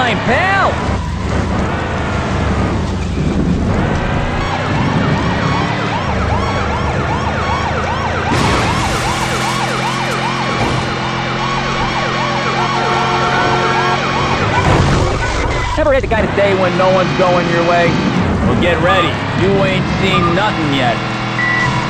line, pal! Ever had the kind of day when no one's going your way? Well, get ready. You ain't seen nothing yet.